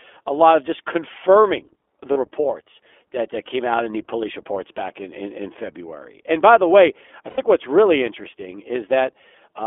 a lot of just confirming the reports that uh, came out in the police reports back in, in, in, February. And by the way, I think what's really interesting is that